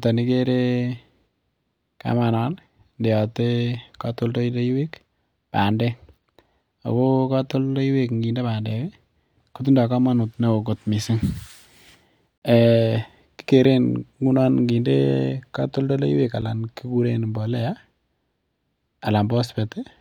noton ikere kamanon indeote kotondoleiwek bandek, ako kotondoleiwek inginde bandek kotindo komonut neo kot missing' ee kikeren nguno inginde kotondoleiwek alan kikuren mbolea alan phosphate ii